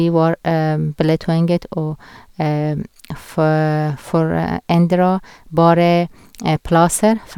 var ble tvunget å fo forandre bare plasser